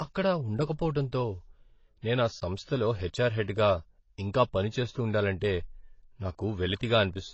అక్కడ ఉండకపోవటంతో, నేను ఆ సంస్థలో హెచ్ఆర్ హెడ్గా ఇంకా పనిచేస్తూ ఉండాలంటే, నాకు వెలితిగా అనిపిస్తుంది.